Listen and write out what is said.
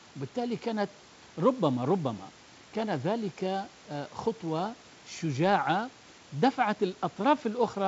وبالتالي كانت ربما ربما كان ذلك آه، خطوه شجاعه دفعت الاطراف الاخرى